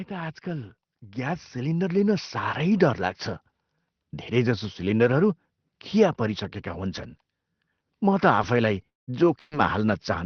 त आजकल gas cylinder लिन साह्रै डर लाग्छ। धेरैजसो सिलिन्डरहरू खिया परिसकेका हुन्छन्। म त आफैलाई जोखिममा हाल्न चाहन्नँ